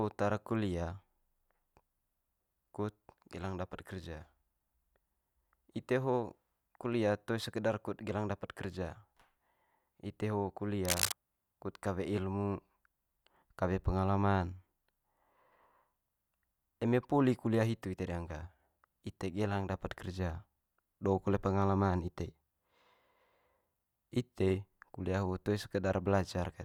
ho'o tara kulia kut gelang dapat kerja. Ite ho kulia toe sekedar gelang dapat kerja ite ho kulia kut kawe ilmu, kawe pengalaman. Eme poli kulia hitu ite ding ga ite gelang dapat kerja, do kole pengalaman ite. Ite kulia ho toe sekedar belajar ket,